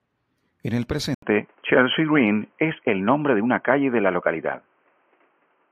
En el presente, Chelsea Green es el nombre de una calle de la localidad.